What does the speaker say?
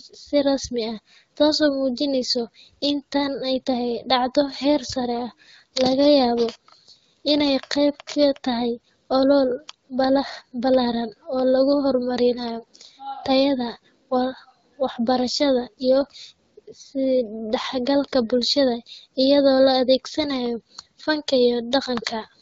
si rasmi ah, taasoo muujinaysa in tani tahay dhacdo heer sare ah, lagana yaabo inay qayb ka tahay olole ballaaran oo lagu horumarinayo tayada waxbarashada iyo is-dhexgalka bulshada iyada oo la adeegsanayo fanka iyo dhaqanka.